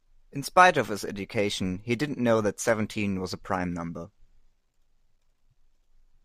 In spite of his education, he didn't know that seventeen was a prime number